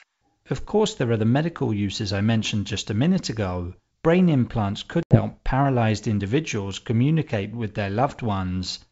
then? Of course, there are the medical uses I mentioned just a minute ago. Brain implants could help paralyzed individuals communicate with their loved ones.